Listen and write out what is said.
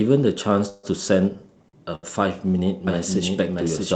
given the chance to send a five minute message back to yourself from five